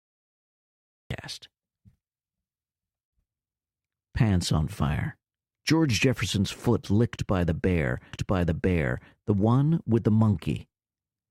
podcast pants on fire. George Jefferson's foot licked by the bear, the one with the monkey.